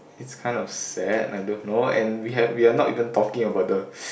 is kind of sad I don't know and we have we are not even talking about the